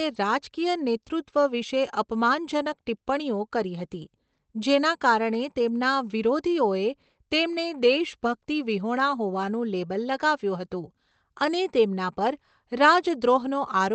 રાજકીય નેતૃત્વ વિશે અપમાનજનક ટિપ્પણીઓ કરી હતી જેના કારણે તેમના વિરોધીઓએ તેમને દેશભક્તિ વિહોણા હોવાનું લેબલ લગાવ્યું હતું અને તેમના પર રાજદ્રોહનો